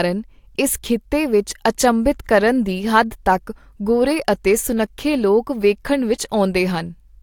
ਕਾਰਨ ਇਸ ਖਿੱਤੇ ਵਿਚ ਅਚੰਭਿਤ ਕਰਨ ਦੀ ਹੱਦ ਤਕ ਗੋਰੇ ਅਤੇ ਸੁਨੱਖੇ ਲੋਕ ਵੇਖਣ ਵਿਚ ਆਉਂਦੇਹਨ.